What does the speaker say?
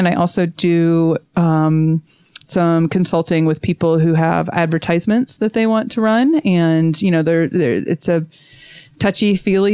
I also do um, some consulting with people who have advertisements that they want to run, and you know, they're, they're it's a touchy feely